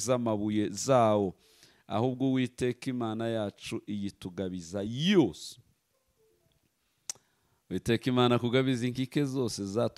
z'amabuye zawo ahubwo uwiteka imana yacu iyitugabiza yose witeka imana kugabiza inkike zose zatumye